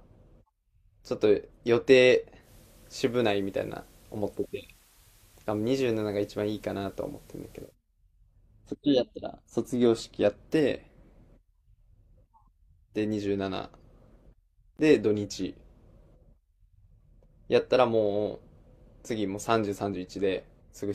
ちょっと予定、渋ないみたいな思ってて、しかも27が一番いいかなと思ってんだけど。そっちやったら、卒業式やって、で、27。で、土日。やったらもう、次もう30、31ですぐ